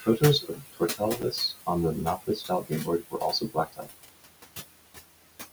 photos of Tortelvis on the Monopoly-style gameboard were also blacked out.